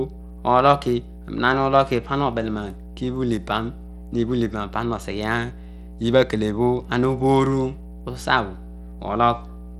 ologa mem lo ana iihoki pana obeghe ke bhul iban nana obeghe usa bho ology